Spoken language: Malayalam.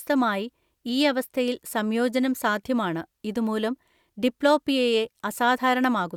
വ്യത്യസ്തമായി ഈ അവസ്ഥയിൽ സംയോജനം സാധ്യമാണ്, ഇത് മൂലം ഡിപ്ലോപ്പിയയെ അസാധാരണമാകുന്നു.